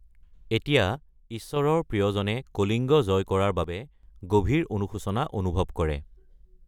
এতিয়া ঈশ্বৰৰ প্ৰিয়জনে কলিংগ জয় কৰাৰ বাবে গভীৰ অনুশোচনা অনুভৱ কৰে।